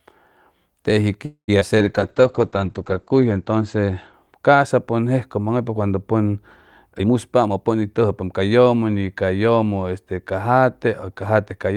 teji que hacer ca tʉkjʉ tantu ca cuyje entonces ca'sa pʉn jejcʉmaŋhʉypa cuando pʉn hʉy muspaam ʉ pʉn hʉy tʉjʉpaam ca yʉmʉ ni ca yʉmʉ este ca jate u ca jate ca